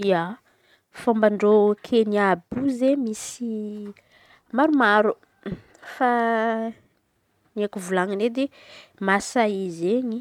Ia, fômban-dreo Kenià àby io izen̈y misy maromaro fa ny haiko volan̈ina edy masaizeny